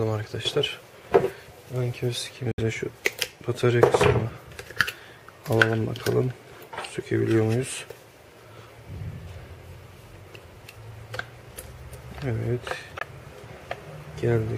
arkadaşlar. Hangimiz ikimizde şu batarya kısmını alalım bakalım. Sökebiliyor muyuz? Evet. Geldik